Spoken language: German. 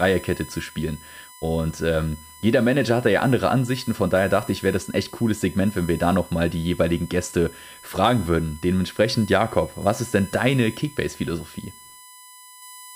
Dreierkette zu spielen. Und ähm, jeder Manager hat da ja andere Ansichten, von daher dachte ich, wäre das ein echt cooles Segment, wenn wir da nochmal die jeweiligen Gäste fragen würden. Dementsprechend, Jakob, was ist denn deine Kickbase-Philosophie?